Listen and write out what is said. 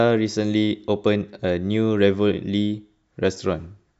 recently opened a new Ravioli restaurant